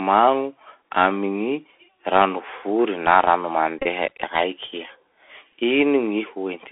hilomagno amy gny ranovory na rano mandeha raiky iha. Ino gny hoentinao?